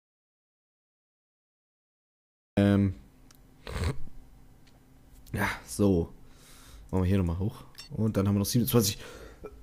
Ähm... So. Machen wir hier nochmal hoch. Und dann haben wir noch 27.